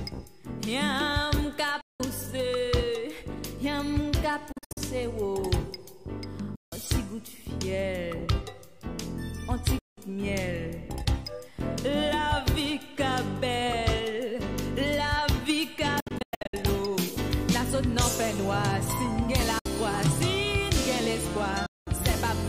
rien m'ka pousse, rien m'ka pousse, oh. Un petit goût de fiel, un petit goût miel, la vie qu'a belle, la vie qu'a belle, oh. La saute n'en fait noir, signe la foi, signe l'espoir, c'est pas